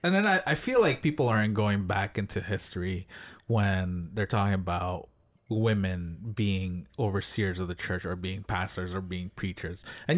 and then I, I feel like people aren't going back into history when they're talking about women being overseers of the church or being pastors or being preachers. And